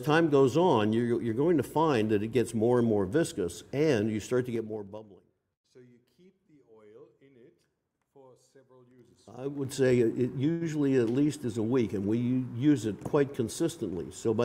time goes on, you're, you're going to find that it gets more and more viscous and you start to get more bubbling. So you keep the oil in it for several uses? I would say it usually at least is a week, and we use it quite consistently. So by